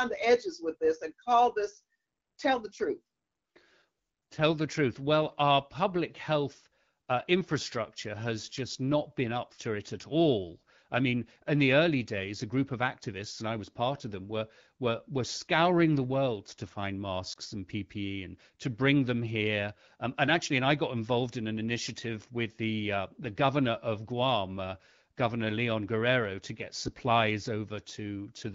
the edges with this and call this tell the truth. Tell the truth. Well, our public health uh, infrastructure has just not been up to it at all. I mean, in the early days, a group of activists, and I was part of them, were were were scouring the world to find masks and PPE and to bring them here. Um, and actually, and I got involved in an initiative with the uh, the governor of Guam. Uh, Governor Leon Guerrero to get supplies over to, to the